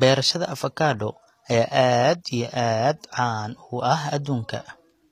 Beerashada avocado ayaa aad iyo aad caan uga ah adduunka.